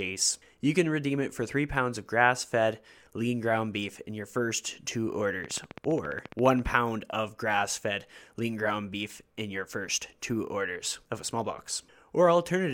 Chase, you can redeem it for three pounds of grass fed lean ground beef in your first two orders, or one pound of grass fed lean ground beef in your first two orders of a small box. Or alternatively,